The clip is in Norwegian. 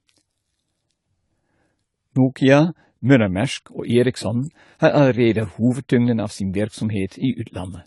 Nokia, Møller-Mærsk og Ericsson har allerede hovedtyngden av sin virksomhet i utlandet.